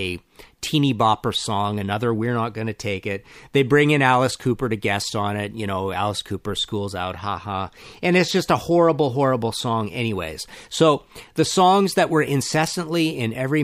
a teeny bopper song. Another "We're Not Gonna Take It." They bring in Alice Cooper to guest on it. You know, Alice Cooper schools out, haha. And it's just a horrible, horrible song, anyways. So the songs that were incessantly in every